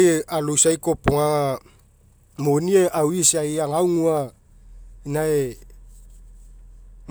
aloisa kopoga aga moni aui isai agao gua inae